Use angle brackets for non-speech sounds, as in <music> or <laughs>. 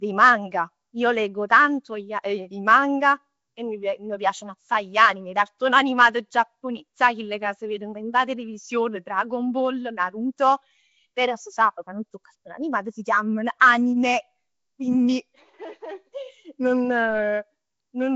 manga. Io leggo tanto i manga e m'piaceno assaje gli anime, i cartoni animati giappones ja, chill ca s'veren dint 'a television: Dragon Ball, Naruto. Però s' sap ca nun so cartoni animati, s'chiaman anime. Quindi <laughs> non, nun